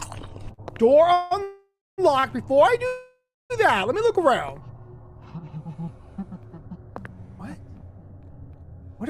Door unlocked. Before I do that, let me look around. What? What